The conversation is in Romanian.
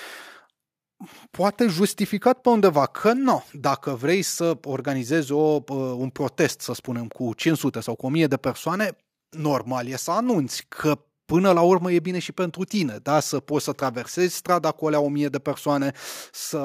poate justificat pe undeva că nu, dacă vrei să organizezi o, uh, un protest, să spunem, cu 500 sau cu 1000 de persoane, normal e să anunți că până la urmă e bine și pentru tine, da? să poți să traversezi strada cu alea o mie de persoane, să